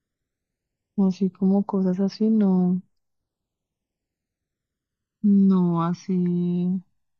así como cosas así, no, no, así